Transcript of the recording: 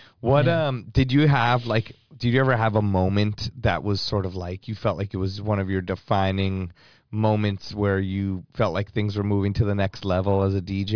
What yeah. um did you have like did you ever have a moment that was sort of like you felt like it was one of your defining moments where you felt like things were moving to the next level as a DJ,